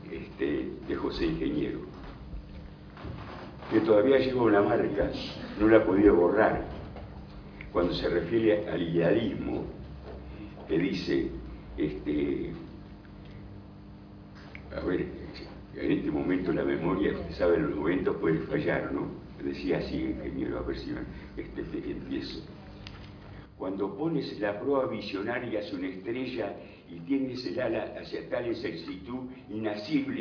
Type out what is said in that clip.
este, de José Ingeniero, que todavía lleva una marca, no la ha podido borrar, cuando se refiere al idealismo, que dice, este, a ver, en este momento la memoria, usted sabe, en los 90 puede fallar, ¿no? Decía así, ingeniero, a ver si este, empiezo. Cuando pones la proa visionaria hacia una estrella y tienes el ala hacia tal exactitud inacible,